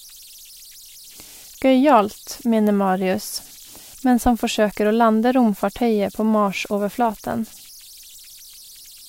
- Gøyalt, mener Marius, mens han forsøker å lande romfartøyet på Mars-overflaten.